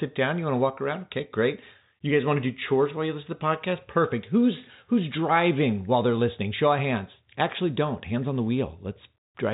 sit down? You want to walk around? Okay, great. You guys want to do chores while you listen to the podcast? Perfect. Who's who's driving while they're listening? Show of hands. Actually, don't. Hands on the wheel. Let's drive